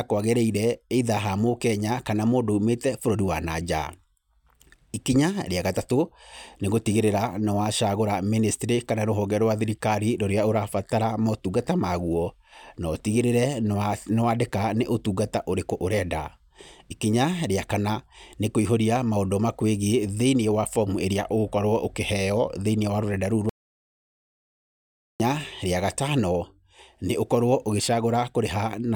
kwagĩrĩire either ha Mũkenya kana mũndũ umĩte bũrũri wa na nja. Ikinya rĩa gatatũ nĩgũtigĩrĩra nĩwacagũra mĩnĩstĩrĩ kana rũhonge rwa thirikari rũrĩa ũrabatara motungata maguo na ũtigĩrĩre nĩwandĩka nĩ ũtungata ũrĩkũ ũreda. Ikinya rĩa kana nĩ kũihũria maũndũ makwĩgiĩ thĩiniĩ wa bomu ĩrĩa ũgũkorwo ũkĩheo thĩiniĩ wa rũrenda rũu rwa Ikinya rĩa gatano, nĩ ũkorwo ũgĩcagũra kũrĩha na